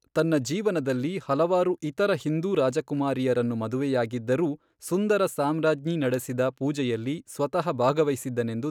ತನ್ನ ಜೀವನದಲ್ಲಿ ಹಲವಾರು ಇತರ ಹಿಂದೂ ರಾಜಕುಮಾರಿಯರನ್ನು ಮದುವೆಯಾಗಿದ್ದರೂ ಸುಂದರ ಸಾಮ್ರಾಜ್ಞಿ ನಡೆಸಿದ ಪೂಜೆಯಲ್ಲಿ ಸ್ವತಃ ಭಾಗವಹಿಸಿದ್ದನೆಂದು